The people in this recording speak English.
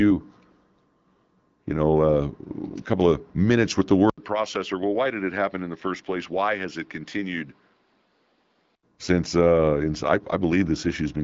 few, you know, uh, a couple of minutes with the word processor. Well, why did it happen in the first place? Why has it continued? Since uh, in, I, I believe this issue has been